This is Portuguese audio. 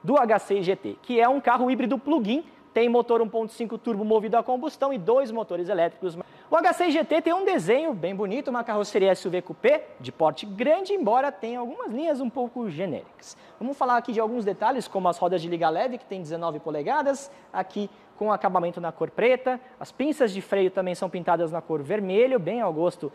do H6 GT, que é um carro híbrido plug-in tem motor 1.5 turbo movido a combustão e dois motores elétricos. O H6 GT tem um desenho bem bonito, uma carroceria SUV coupé de porte grande, embora tenha algumas linhas um pouco genéricas. Vamos falar aqui de alguns detalhes, como as rodas de liga leve que tem 19 polegadas, aqui com acabamento na cor preta. As pinças de freio também são pintadas na cor vermelho, bem ao gosto